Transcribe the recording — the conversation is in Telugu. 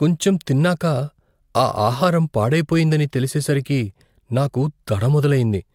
కొంచెం తిన్నాక ఆ ఆహారం పాడైపోయిందని తెలిసేసరికి నాకు దడ మొదలయ్యింది.